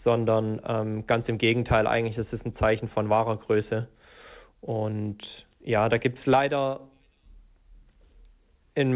sondern ähm, ganz im Gegenteil, eigentlich ist es ein Zeichen von wahrer Größe. Und ja, da gibt es leider in